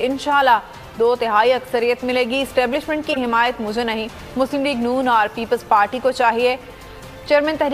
इन दो तिहाई अक्सरियत मिलेगी इस्टेबलिशमेंट की हिमायत मुझे नहीं मुस्लिम लीग नून और पीपल्स पार्टी को चाहिए चेयरमैन तहरीक